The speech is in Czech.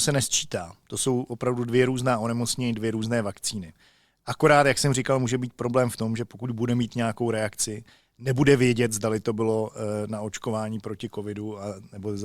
se nesčítá. To jsou opravdu dvě různá onemocnění, dvě různé vakcíny. Akorát, jak jsem říkal, může být problém v tom, že pokud bude mít nějakou reakci, nebude vědět, zdali to bylo eh, na očkování proti covidu, a, nebo